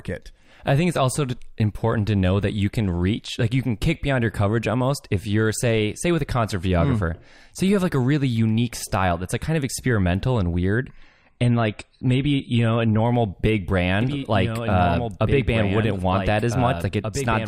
market. I think it's also important to know that you can reach, like you can kick beyond your coverage almost if you're say say with a concert videographer. Mm. So you have like a really unique style that's like kind of experimental and weird. And like maybe you know a normal big brand like uh, a big band wouldn't want that as much. Like it's not